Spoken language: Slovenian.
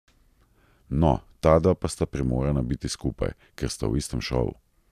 No, tadva pa sta primorana biti skupaj, ker sta v istem šovu.